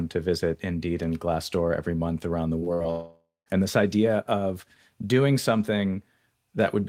to visit Indeed and Glassdoor every month around the world, and this idea of doing something that would